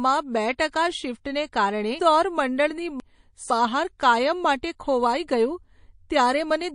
બે ટકા શિફ્ટને કારણે સૌર મંડળની બહાર કાયમ માટે ખોવાઈ ગયું, ત્યારે મને